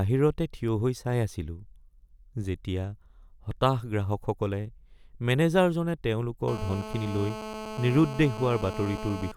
বাহিৰতে থিয় হৈ চাই আছিলো যেতিয়া হতাশ গ্ৰাহকসকলে মেনেজাৰজনে তেওঁলোকৰ ধনখিনি লৈ নিৰুদ্দেশ হোৱাৰ বাতৰিটোৰ